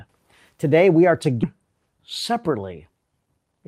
Today we are together separately.